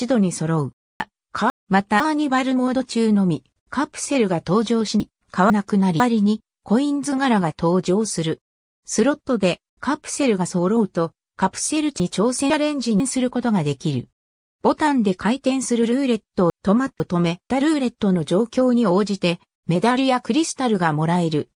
度に揃う。また、カーニバルモード中のみ、カプセルが登場しなくなり、代わりにコインズ柄が登場する。スロットでカプセルが揃うと、カプセルチャレンジに挑戦することができる。ボタンで回転するルーレットを止め、止まったルーレットの状況に応じて、メダルやクリスタルがもらえる。